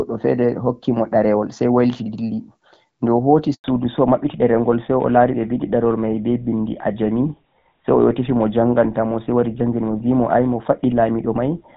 goɗɗo feere hokki mo ɗerewol say way liti dilli, de o hoti suudu say o maɓɓiti ɗerewol say o laari ɓe binndi ɗerewol may be binndi ajami say o yahi o tefi mo jannganta mo say wari janngini mo bi mo ay mo faɗɗi laamiiɗo may